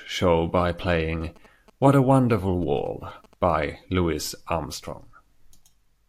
show by playing "What a Wonderful World" by Louis Armstrong.